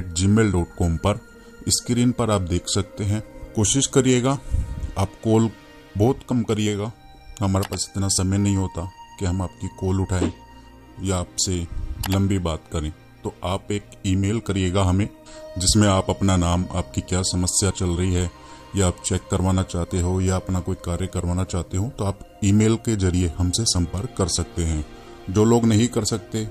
rate जी mail dot com पर screen पर आप देख सकते हैं कोशिश करिएगा आप कॉल बहुत कम करिएगा हमारे पास इतना समय नहीं होता कि हम आपकी कॉल उठाएं या आपसे लंबी बात करें तो आप एक ईमेल करिएगा हमें जिसमें आप अपना नाम आपकी क्या समस्या चल रही है या आप चेक करवाना चाहते हो या अपना कोई कार्य करवाना चाहते हो तो आप ईमेल के ज़रिए हमसे संपर्क कर सकते हैं जो लोग नहीं कर सकते